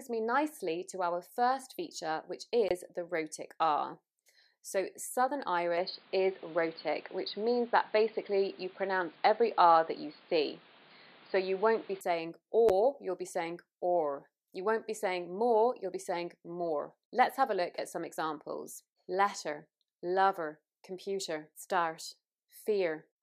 me nicely to our first feature, which is the rhotic R. So Southern Irish is rhotic, which means that basically you pronounce every R that you see. So you won't be saying or, you'll be saying or. You won't be saying more, you'll be saying more. Let's have a look at some examples. Letter, lover, computer, start, fear,